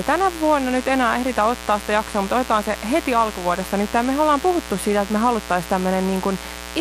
tänä vuonna nyt enää ehditä ottaa sitä jaksoa, mutta otetaan se heti alkuvuodesta. nyt me ollaan puhuttu siitä, että me haluttaisiin tämmöinen niin kuin